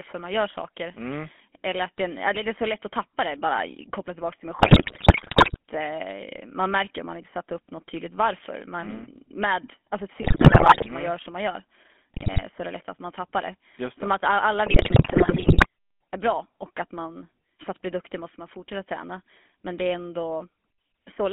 man gör saker. Mm. Eller att det, eller det är så lätt att tappa det, bara koppla tillbaka till mig själv. Att eh, man märker om man inte satt upp något tydligt varför, man, mm. med, alltså ett syfte med varför man mm. gör som man gör. Eh, så är det lätt att man tappar det. det. Som att alla vet ju att träning är bra och att man för att bli duktig måste man fortsätta träna. Men det är ändå så